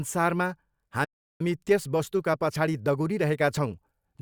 संसारमा हामी त्यस वस्तुका पछाडि दगुरिरहेका छौँ